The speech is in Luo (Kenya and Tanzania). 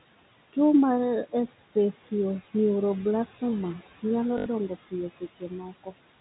tuo mar esthesioneuroblastoma nyalo dongo piyo seche moko